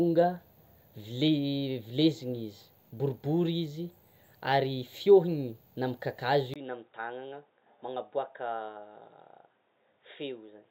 aponga vileziny izy boribory izy ary fiôhiny na amin'ny kakazo io na amin'ny tanana manaboaka feo zany.